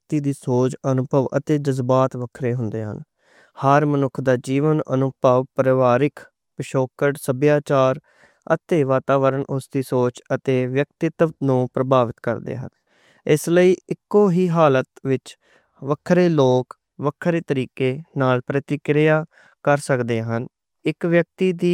ویکتی دی سوچ، انُبھَو اتے جذبات وکھرے ہُندے ہن۔ ہر منُکھ دا جیون، انُبھَو، پریوارک پِچھوکڑ، سبھیاچار اتے واتاورن اُس دی سوچ اتے وِیکتِتو نوں پربھاوِت کر دے ہن۔ اس لئی ایکّو ہی حالت وچ وکھرے لوک وکھرے طریقے نال پرتیکریا کر سکدے ہن۔ ایک ویکتی